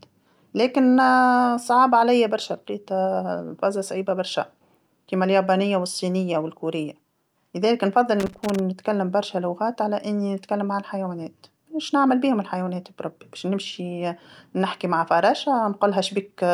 لكن صعب عليا برشا، صعيبة برشا، كيما اليابانيه والصينيه والكوريه، لذلك نفضل نكون نتكلم برشا لغات على أني نتكلم مع الحيوانات، باش نعمل بيهم الحيوانات بربي، باش نمشي نحكي مع فراشه نقولها شبيك